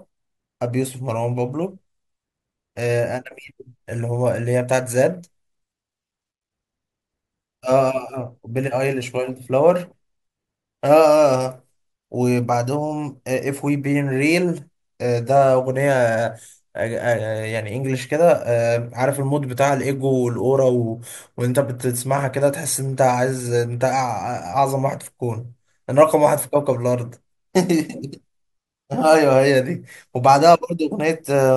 ابي يوسف مروان بابلو آه انا مين اللي هو اللي هي بتاعت زاد اه اه اه بيلي ايليش وايلد فلاور اه اه اه وبعدهم اف وي بين ريل ده اغنيه آه، آه، آه، يعني انجلش كده آه، عارف المود بتاع الايجو والاورا و... وانت بتسمعها كده تحس ان انت عايز انت أع- اعظم واحد في الكون انا رقم واحد في كوكب الارض ايوه هي دي وبعدها برضو اغنيه آه،